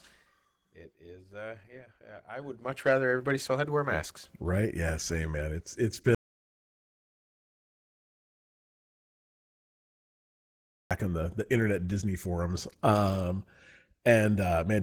it is. Uh, yeah, I would much rather everybody still had to wear masks. Right? Yeah, same man. It's it's been back on the the internet Disney forums. Um, and uh, man,